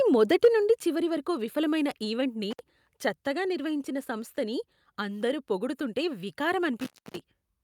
మొదటి నుండి చివరి వరకు విఫలమైన ఈవెంట్ని, చెత్తగా నిర్వహించిన సంస్థని అందరు పొగుడుతుంటే వికారం అనిపించింది.